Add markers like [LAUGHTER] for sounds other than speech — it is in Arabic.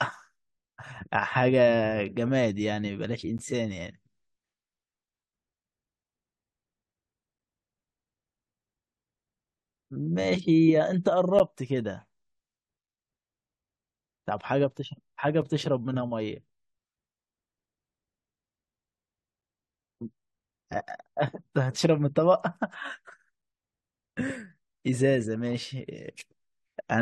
حاجة جماد يعني بلاش انسان يعني ماشي انت قربت كده طب حاجة بتشرب حاجة بتشرب منها مية [LAUGHS] هتشرب من الطبق ازازه ماشي